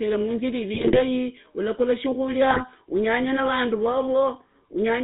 iriindai